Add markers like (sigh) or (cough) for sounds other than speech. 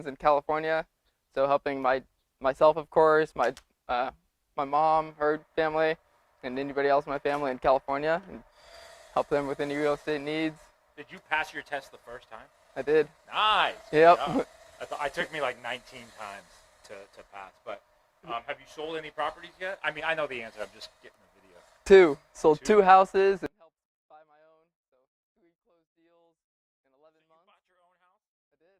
in California, so helping my myself, of course, my uh, my mom, her family, and anybody else in my family in California, and help them with any real estate needs. Did you pass your test the first time? I did. Nice. Yep. (laughs) I, th- I took me like 19 times to, to pass, but um, have you sold any properties yet? I mean, I know the answer. I'm just getting Two. Sold two, two houses and helped buy my own. So three closed deals in 11 so months. you bought your own house? I did.